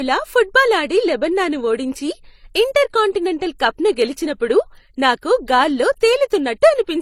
football ఆడి లెబనాన్ను ఓడించి, ఇంటర్కాంటినెంటల్ కప్ను గెలిచినప్పుడు నాకు గాల్లో తేలుతున్నట్టు